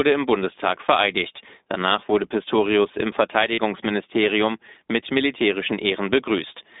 wurde im Bundestag vereidigt. Danach wurde Pistorius im Verteidigungsministerium mit militärischen Ehren begrüßt.